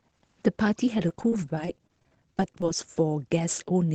the party had A cool vibe but was for guests only